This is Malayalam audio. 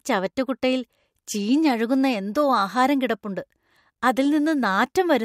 ചവറ്റുകുട്ടയിൽ ചീഞ്ഞഴുകുന്ന എന്തോ ആഹാരം കിടപ്പുണ്ട്, അതിൽ നിന്ന് നാറ്റം